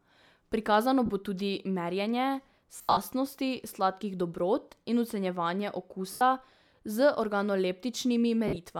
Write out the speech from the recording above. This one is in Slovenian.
Prikazano bo tudi merjenje slastnosti sladkih dobrot in ocenjevanje okusa z organoleptičnimi meritvami.